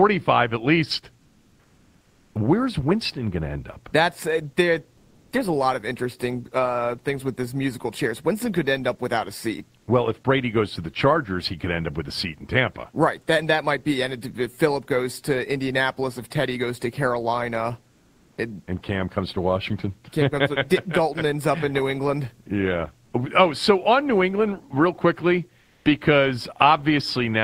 45 at least. Where's Winston going to end up? That's uh, there. There's a lot of interesting uh, things with this musical chairs. Winston could end up without a seat. Well, if Brady goes to the Chargers, he could end up with a seat in Tampa. Right. Then that might be. And if Philip goes to Indianapolis, if Teddy goes to Carolina, it, and Cam comes to Washington. Cam comes to, D- Dalton ends up in New England. Yeah. Oh, so on New England, real quickly, because obviously now